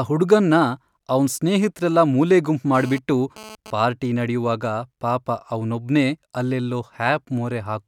ಹುಡ್ಗನ್ನ ಅವ್ನ್ ಸ್ನೇಹಿತ್ರೆಲ್ಲ ಮೂಲೆಗುಂಪ್ ಮಾಡ್ಬಿಟ್ಟು ಪಾರ್ಟಿ ನಡ್ಯುವಾಗ ಪಾಪ ಅವ್ನೊಬ್ನೇ ಅಲ್ಲೆಲ್ಲೋ ಹ್ಯಾಪ್ ಮೋರೆ